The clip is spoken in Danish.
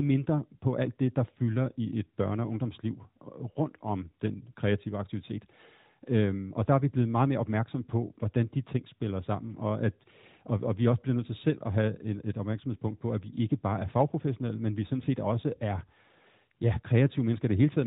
mindre på alt det, der fylder i et børne- og ungdomsliv øh, rundt om den kreative aktivitet. Øhm, og der er vi blevet meget mere opmærksom på, hvordan de ting spiller sammen, og, at, og, og vi også bliver nødt til selv at have en, et opmærksomhedspunkt på, at vi ikke bare er fagprofessionelle, men vi sådan set også er ja, kreative mennesker det hele taget,